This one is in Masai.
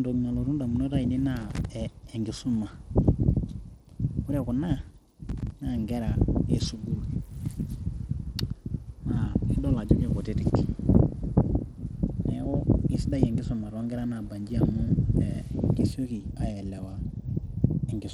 entoki nalotu idamunot aainei naa enkisuma, ore Kuna naa nkera e sukuul naa idol ajo kikutiki .neeku keisidai eenkisuma too nkera naabaji amu kibung